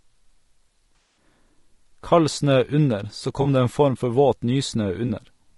Kald snø under, så kom det en form for våt nysnø under.